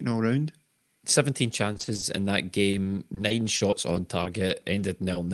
all round. 17 chances in that game, nine shots on target, ended nil